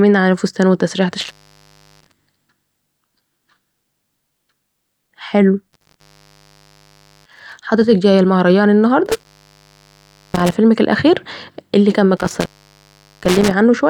عن الفستان و تسريحة حلو ...،حضرتك جايه المهرجان انهارده فيلمك الاخير الي كان مكسر عنه شوية